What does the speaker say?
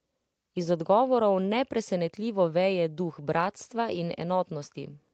Iz odgovorov nepresenetljivo veje duh bratstva in enotnosti.